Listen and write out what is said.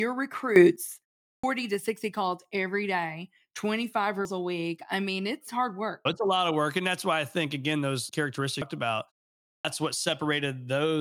your recruits 40 to 60 calls every day, 25 referrals a week. I mean, it's hard work. It's a lot of work. And that's why I think, again, those characteristics talked about, that's what separated those